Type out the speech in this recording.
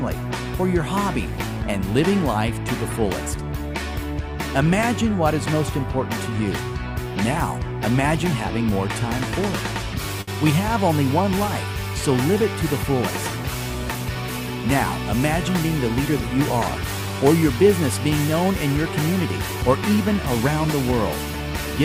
or your hobby and living life to the fullest. Imagine what is most important to you. Now, imagine having more time for it. We have only one life, so live it to the fullest. Now, imagine being the leader that you are, or your business being known in your community, or even around the world.